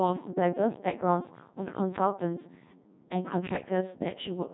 involves the diverse backgrounds of the consultants and contractors that she works